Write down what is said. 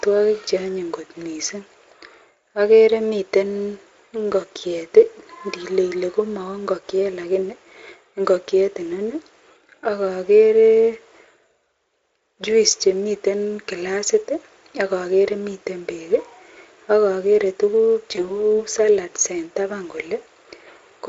amitwogik cheonyin kot missing. Akere miten ngokiet, ndile ile komangokiet lakini, ngokiet inoni, ak akere juice chemiten kilasit ak akere miten beek ak akere miten tuguk salads en taban yu. Ko